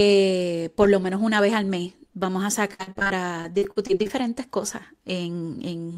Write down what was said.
que por lo menos una vez al mes vamos a sacar para discutir diferentes cosas en, en